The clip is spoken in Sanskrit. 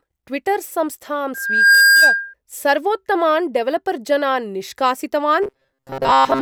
ट्विट्टर् संस्थां स्वीकृत्य सर्वोत्तमान्डेवलपर्जनान् निष्कासितवान् तदाहं